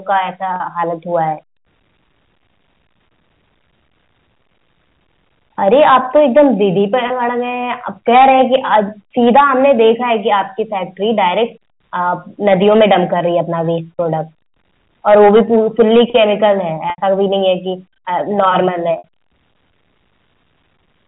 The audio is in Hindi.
का ऐसा हालत हुआ है अरे आप तो एकदम जिद ही पे अड़ गए हैं अब कह रहे हैं कि आज सीधा हमने देखा है कि आपकी फैक्ट्री डायरेक्ट आप नदियों में डंप कर रही है अपना वेस्ट प्रोडक्ट और वो भी फुल्ली केमिकल है ऐसा भी नहीं है कि नॉर्मल है